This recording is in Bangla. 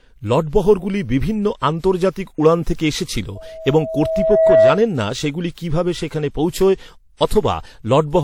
লটবহরগুলি বিভিন্ন আন্তর্জাতিক উড়ান থেকে এসেছিল এবং কর্তৃপক্ষ জানেন না, সেগুলি কীভাবে সেখানে পৌঁছয় অথবা লটবহরে